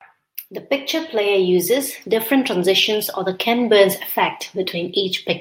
The picture player uses different transitions or the Ken Burns effect between each picture.